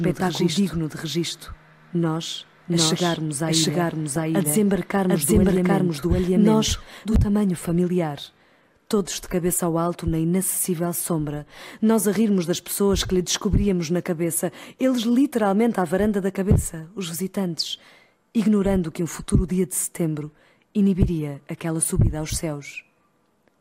espetáculo digno de registro. Nós, a chegarmos à ilha, a desembarcarmos do alheamento, nós, do tamanho familiar, todos de cabeça ao alto na inacessível sombra, nós a rirmos das pessoas que lhe descobríamos na cabeça, eles literalmente à varanda da cabeça, os visitantes, ignorando que um futuro dia de setembro inibiria aquela subida aos céus.